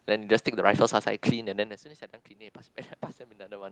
and then just take the rifles after I clean and then as soon I'm done cleaning I pass them back I pass them another one